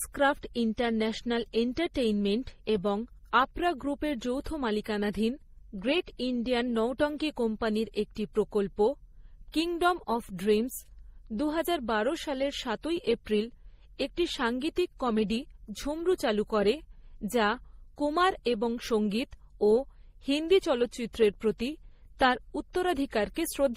Wizcraft international entertainment এবং আপরা গ্রুপের যৌথ মালিকানাধীন গ্রেট ইণ্ডিয়ান নৌটঙ্কি কোম্পানির একটি প্রকল্প 'কিংডম অফ ড্রিমস', দুহাজার বারো সালের সাতই এপ্রিল একটি সাঙ্গীতিক কমেডি ঝুম্রু চালু করে যা কুমার এবং সঙ্গীত ও হিন্দি চলচ্চিত্রের প্রতি তাঁর উত্তরাধিকারকে শ্রদ্ধা